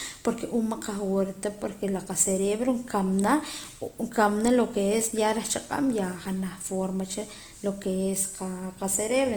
porque um man qahwuura ta porque la qacerebro nkamana lo que es ya reh chaq'ab' lo que es qacerebro